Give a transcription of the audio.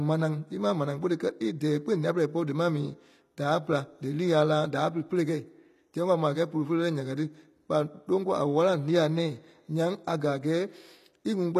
manaa. Í pa manaa tóu-ɓɔ kɛi, í dɛ́ɛ kpîŋ nîa-pɛlɛi pɔ́ dímaa mii daâi pela. Dílii a láa. Daâi pili pɛ́lɛ kɛi. Sɛŋ kwa mò maa a kɛ́ɛ pulu fe lɛ́lɛɛ-ní ya káa tí. ɓa loŋ kɔri a walaŋ lii a nɛ̃ɛ nyaŋ a kɛ́ a kɛɛ e ŋuŋ kpɔtɔ